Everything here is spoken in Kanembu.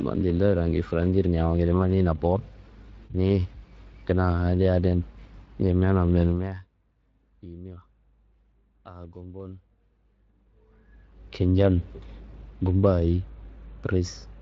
adi, Lillayiro andiyi furañirnei, awo ngede mananeina bo. Niyi kina haliye adin Ñamenaro menimia yimiwa a gumbu n kinja n. Gumba ayi? Ris,